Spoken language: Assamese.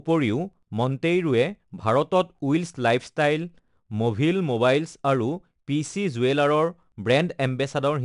উপৰিও, মণ্টেইৰোৱে ভাৰতত উইলছ লাইফষ্টাইল, মভিল ম'বাইলছ আৰু পিচি জুৱেলাৰৰ ব্ৰেণ্ড এম্বেচেডৰ